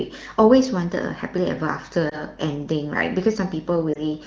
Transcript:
always wanted a happily ever after ending right because some people really